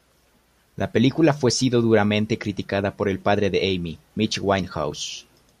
La película fue sido duramente criticada por el padre de Amy, Mitch Winehouse.